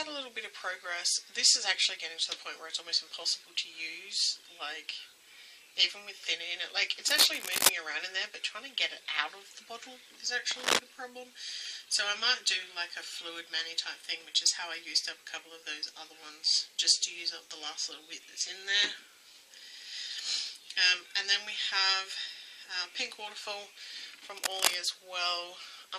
a little bit of progress. This is actually getting to the point where it's almost impossible to use. Like, even with thinner in it, like it's actually moving around in there, but trying to get it out of the bottle is actually the problem. So I might do like a fluid mani type thing, which is how I used up a couple of those other ones, just to use up the last little bit that's in there. Um, and then we have uh, Pink Waterfall from Orly as well. I